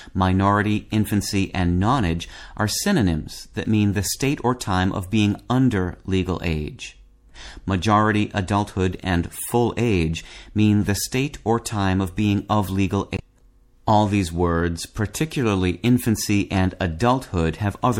Minority, infancy, and nonage are synonyms that mean the state or time of being under legal age. Majority, adulthood, and full age mean the state or time of being of legal All these words, particularly infancy and adulthood, have other